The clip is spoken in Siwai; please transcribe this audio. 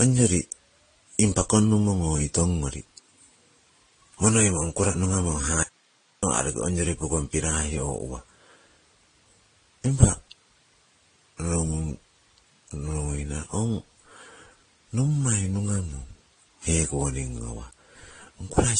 ongyori impa konnumo ngoitong ngori monoimo ong nungamong nawa' roki ongori pokong pirasi oo uwa. Impa norongung noronguina nommai nungamong hekowoning ngawah, ong kuraisa